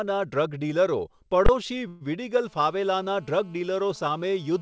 drug ડીલરો પડોશી Vidigal ફાવેલાનાં ડ્રગ ડીલરો સામે